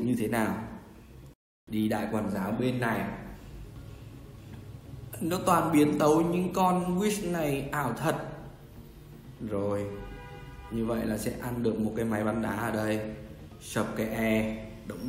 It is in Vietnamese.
như thế nào đi đại quản giáo bên này nó toàn biến tấu những con wish này ảo thật rồi như vậy là sẽ ăn được một cái máy bắn đá ở đây sập cái e động